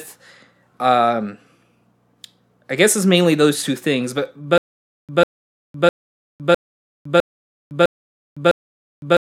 Um, I guess it's mainly those two things, but but